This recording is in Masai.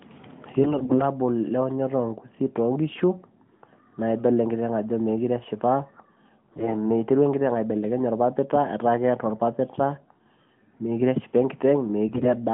yiolo irbulabul leonyoto oongusi ttonkishu naa idol enkiteng ajo meekire eshipa iterua enkiteng aibelekeny orpapita etaa keeta orpapita meekire eshipa enkiteng meekire edaa